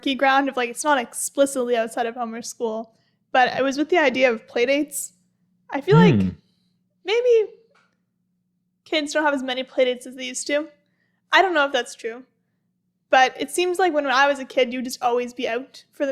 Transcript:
ground of like it's not explicitly outside of home or school, but I was with the idea of playdates. I feel mm. like hmm. maybe kids don't have as many playdates as they used to. I don't know if that's true. But it seems like when, when I was a kid, you would just always be out for the